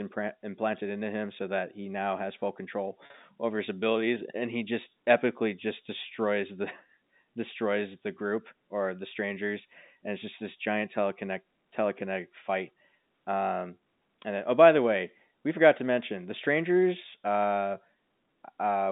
implanted into him so that he now has full control over his abilities and he just epically just destroys the destroys the group or the strangers and it's just this giant teleconnect telekinetic fight um, and then oh by the way we forgot to mention the strangers uh, uh,